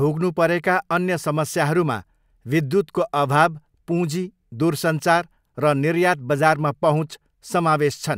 भोग्नु परेका अन्य समस्याहरूमा विद्युतको अभाव, पुँजी, दूरसञ्चार र निर्यात बजारमा पहुँच समावेश छन्।